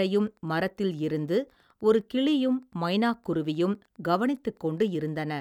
மரத்தில் இருந்து ஒரு கிளியும் மைனாக் குருவியும் கவனித்துக் கொண்டு இருந்தன.